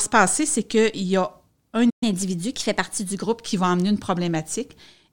se passer, c'est qu'il y a un individu qui fait partie du groupe qui va emmener une problématique